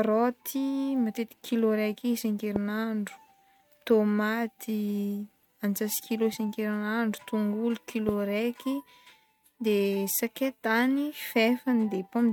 karoty matetiky kilo araiky isankerinandro tomaty atsasan-kilo isankerinandro tongolo kilo araiky de sakaitany fefany de pomme